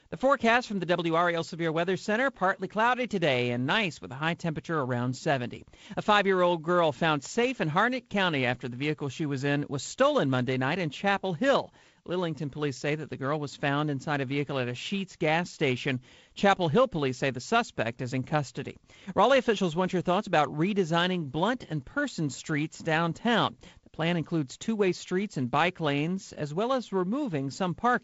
The forecast from the WRAL Severe Weather Center partly cloudy today and nice with a high temperature around 70. A five year old girl found safe in Harnett County after the vehicle she was in was stolen Monday night in Chapel Hill. Lillington police say that the girl was found inside a vehicle at a Sheetz gas station. Chapel Hill police say the suspect is in custody. Raleigh officials want your thoughts about redesigning Blunt and Person streets downtown. The plan includes two way streets and bike lanes, as well as removing some parking.